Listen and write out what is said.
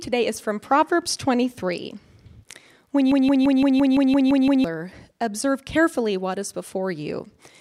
today is from Proverbs 23. When you ruler, observe carefully what is before you,